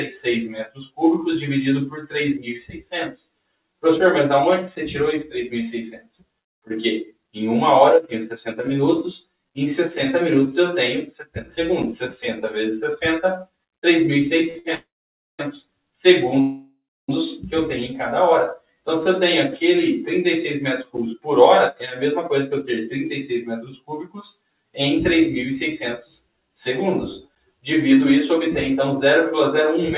36 metros cúbicos dividido por 3.600. Professor, mas da onde você tirou esses 3.600? Porque em uma hora eu tenho 60 minutos, em 60 minutos eu tenho 70 segundos. 60 vezes 60, 3.600 segundos que eu tenho em cada hora. Então, se eu tenho aquele 36 metros cúbicos por hora, é a mesma coisa que eu ter 36 metros cúbicos em 3.600 segundos. Divido isso, obtenho então 0,01